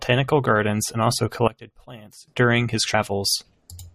botanic gardens and also collected plants during his travels.